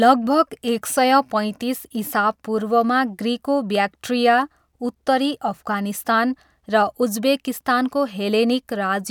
लगभग एक सय पैँतिस इसापूर्वमा ग्रिको ब्याक्ट्रिया, उत्तरी अफगानिस्तान र उज्बेकिस्तानको हेलेनिक राज्यमा